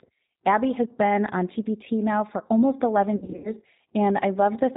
Abby has been on TPT now for almost 11 years, and I loved this